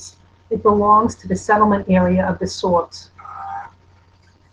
it belongs to the settlement area of the Sorbs.